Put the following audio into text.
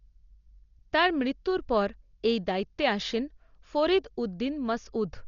তার মৃত্যুর পর এই দায়িত্বে আসেন ফরীদ উদ্দীন মাসঊদ।